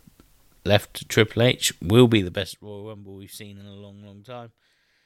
left to Triple H, will be the best Royal Rumble we've seen in a long, long time